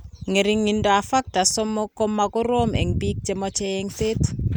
Ng'ering'indoab Factor XIII ko ma korom eng' biko che meche eng'set.